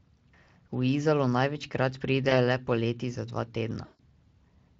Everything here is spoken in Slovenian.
V Izolo največkrat pride le poleti za dva tedna.